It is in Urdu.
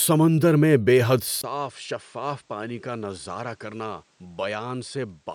سمندر میں بے حد صاف شفاف پانی کا نظارہ کرنا بیان سے